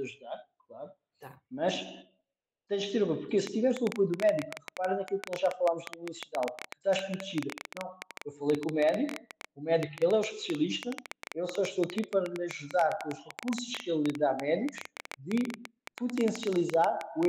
ajudar, claro, tá. mas tens que ter uma, porque se tiveres o apoio do médico, repara naquilo que nós já falámos no início da aula, tu estás protegida. Não, eu falei com o médico, o médico, ele é o especialista, eu só estou aqui para lhe ajudar com os recursos que ele lhe dá médicos de potencializar o